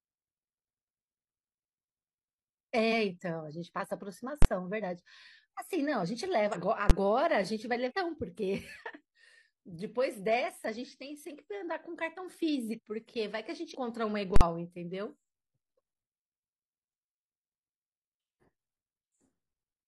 É, então, a gente passa aproximação, verdade. Assim, não, a gente leva. Ago- Agora, a gente vai levar cartão, porque depois dessa a gente tem sempre que andar com cartão físico, porque vai que a gente encontra uma igual, entendeu?